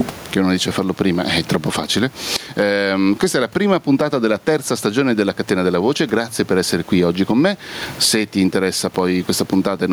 perché uno dice farlo prima è troppo facile. Eh, questa è la prima puntata della terza stagione della Catena della Voce, grazie per essere qui oggi con me. Se ti interessa poi questa puntata e